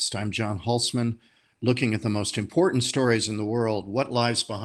I'm John Hulsman, looking at the most important stories in the world, what lies